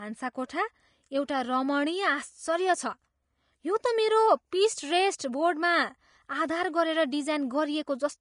भान्साकोठा एउटा रमणीय आश्चर्य छ, यो त मेरो पिन्टरेस्ट बोर्डमा आधार गरेर डिजाइन गरिएको